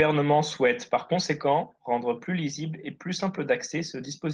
Gouvernement souhaite, par conséquent, rendre plus lisible et plus simple d’accès ce